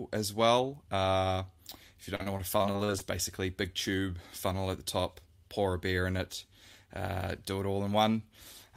as well uh, if you don't know what a funnel is, basically big tube, funnel at the top, pour a beer in it, uh, do it all in one.